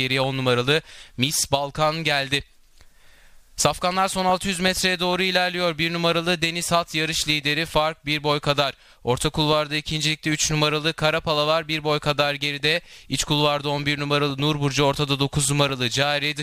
geriye 10 numaralı Miss Balkan geldi. Safkanlar son 600 metreye doğru ilerliyor. Bir numaralı Deniz Hat yarış lideri fark bir boy kadar. Orta kulvarda ikincilikte 3 numaralı Karapala var bir boy kadar geride. İç kulvarda 11 numaralı Nur Burcu ortada 9 numaralı Cari